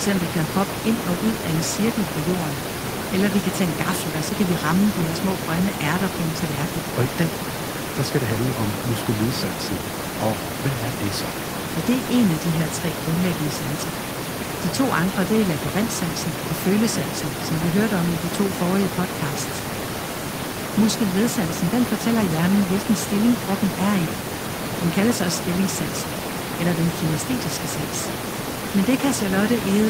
eksempel kan hoppe ind og ud af en cirkel på jorden, eller vi kan tage en gaffel, og så kan vi ramme de her små grønne ærter på en tallerken. Og i dag, der skal det handle om muskelledsansen. Og hvad er det så? Ja, det er en af de her tre grundlæggende sanser. De to andre, det er labyrintsansen og følesansen, som vi hørte om i de to forrige podcasts. Muskelledsansen, den fortæller hjernen, hvilken stilling kroppen er i, den kaldes også stillingssansen, eller den kinestetiske sans. Men det kan Charlotte Ede